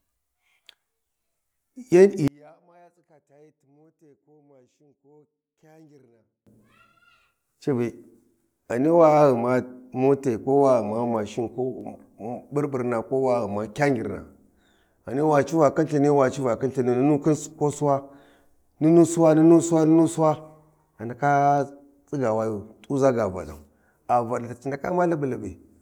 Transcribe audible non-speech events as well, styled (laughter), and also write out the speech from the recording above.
Ghiya umma ya tsika tayi ti motai ko mashin. Kyagirna (noise) ca be Ghani wag huma motai ko wa ghuma mashin (hesitation) baburna ko wa ghuma kyargirna Ghani wa civa khin lthini wa civa khin lthini nunu ko suwa nun suwa nun suwa a ndaka tsiga wayu t’u sa ga valau a valti ga a ndaka umma lipulip,